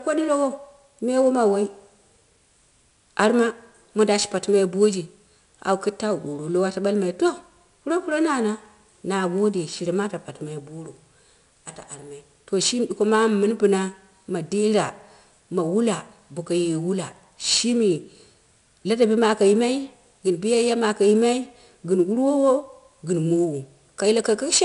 koɗi low, me woma woi, arma modɨn ashi pat mai boji kawai ata ɓalmai to, puro puro nana, nagode, shire na ata pati mai boro ata armai, to shim ɗuko mamu mɨn bɨ na ma dara ma wula boka ye wula, shimi lda bi ma aka yima, gɨn bi yayya ma aka yimai gɨn wurwowa, gɨn mowo, ka yileko kɨkkɨshang